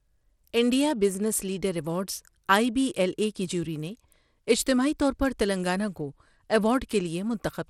India business leader awards I B L A کی jury نے اجتماعی طور پر تلنگانہ کو ایوارڈ کے لیے منتخب